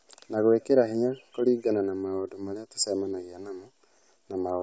na gwĩkĩra hinya kũringana na maũndũ marĩa tũcemanagia namo na maũndũ